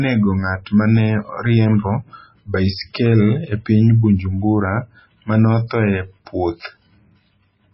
onego ng'at ma ne riembo baisikel e piny Bujumbura, ma nothoe e puoth.